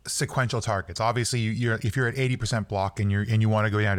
sequential targets? Obviously, you're, if you're at 80% block and you're and you want to go down